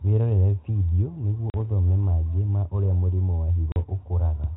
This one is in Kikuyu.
Wĩrorere bindio nĩguo ũthome mangĩ ma ũrĩa mũrimũ wa higo ũkũraga